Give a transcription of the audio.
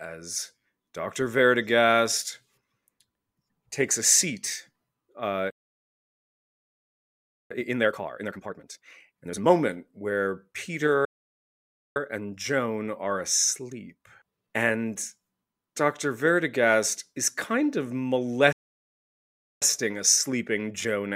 as Dr. Werdegast takes a seat uh, in their car, in their compartment. And there's a moment where Peter and Joan are asleep. And Dr. Werdegast is kind of molesting a sleeping Joan